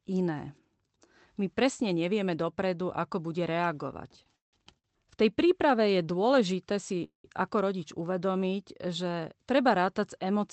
iné. My presne nevieme dopredu, ako bude reagovať tej príprave je dôležité si ako rodič uvedomiť, že treba rátať s